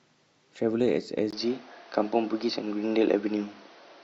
Traveller At S G Kampong Bugis and Greendale Avenue